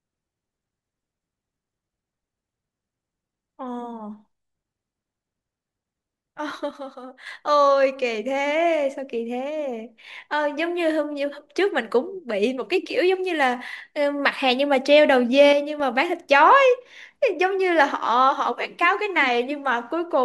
ồ Ôi kỳ thế sao kỳ thế ờ, giống như hôm như hôm trước mình cũng bị một cái kiểu giống như là ờ, mặt hàng nhưng mà treo đầu dê nhưng mà bán thịt chó ấy. Thì giống như là họ họ quảng cáo cái này nhưng mà cuối